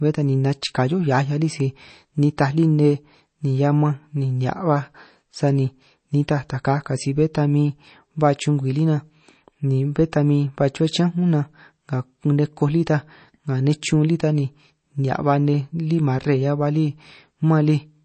bé ta ni nachikaj hio'ó hiaj 'hiaj lí si nitaj lí nne ni ñan manj ni nihia' baj, sani nitaj ta kaj ka' si bé ta min ba chungwi lí nan ni bé tan min ba chuhua chiñán únj nan, nga nej koj lí ta nga nej chun lí ta ni nihia' ba nej lí marre hia ba lí man lí.